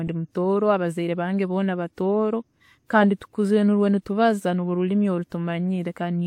ndi mutooro, abazaire bange boona batooro, kandi tukuzire nirwe nikubaza nirwe rurimi orutumanyire kandi